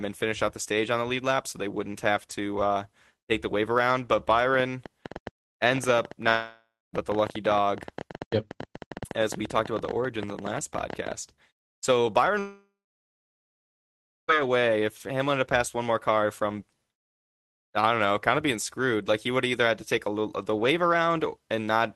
and finish out the stage on the lead lap, so they wouldn't have to uh, take the wave around. But Byron ends up not but the lucky dog. Yep. As we talked about the origins in last podcast. So Byron away. If Hamlin had passed one more car from, I don't know, kind of being screwed. Like he would either had to take a little, the wave around and not